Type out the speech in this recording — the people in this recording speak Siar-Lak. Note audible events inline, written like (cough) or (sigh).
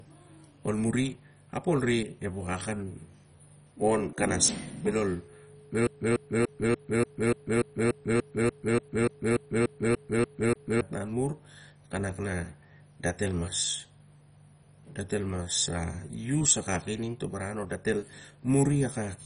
ep wakak kon kanasa, bel ol pastat nant na an muri, (unintelligible) yus akak i ning to bar an sur na an